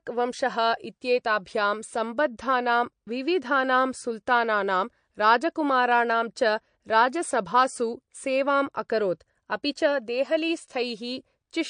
वंशः इत्येताभ्यां सम्बद्धानां विविधानां सुल्तानानां राजकुमाराणां च राजसभासु सेवाम् अकरोत्, अपि च देहलीस्थैः